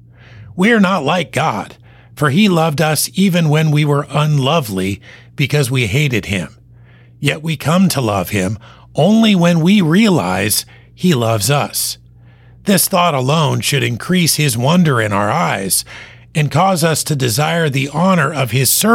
We are not like God, for He loved us even when we were unlovely because we hated Him. Yet we come to love Him only when we realize He loves us. This thought alone should increase His wonder in our eyes and cause us to desire the honor of His